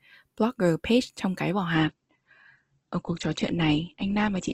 blogger page trong cái vỏ hạt. Ở cuộc trò chuyện này, anh Nam và chị